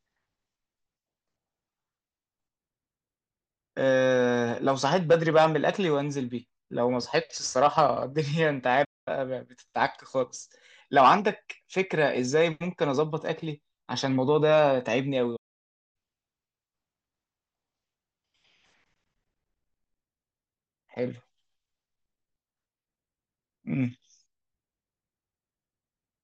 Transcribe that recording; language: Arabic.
أه لو صحيت بدري بعمل اكلي وانزل بيه لو ما صحيتش الصراحة الدنيا انت عارف بقى بتتعك خالص لو عندك فكرة ازاي ممكن اظبط اكلي عشان الموضوع ده تعبني قوي حلو مم.